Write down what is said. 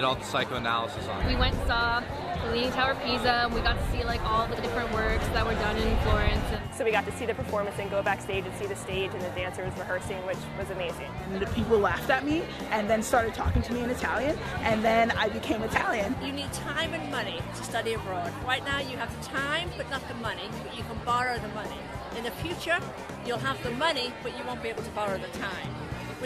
all the psychoanalysis on. We went and saw the Leaning Tower of Pisa and we got to see like all the different works that were done in Florence. So we got to see the performance and go backstage and see the stage and the dancers rehearsing, which was amazing. And the people laughed at me and then started talking to me in Italian and then I became Italian. You need time and money to study abroad. Right now you have the time but not the money, but you can borrow the money. In the future, you'll have the money, but you won't be able to borrow the time